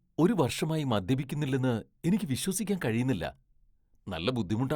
ഒരു വർഷമായി മദ്യപിക്കുന്നില്ലെന്ന് എനിക്ക് വിശ്വസിക്കാൻ കഴിയുന്നില്ല! നല്ല